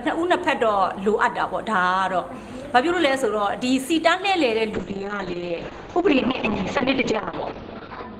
နှစ်ဦးနှစ်ဖက်တော့လိုအပ်တာပေါ့ဒါကတော့ဘာဖြစ်လို့လဲဆိုတော့ဒီစီတန်းလှည့်လည်တဲ့လူတွေကလေဥပဒေနဲ့အညီစနစ်တကျပေါ့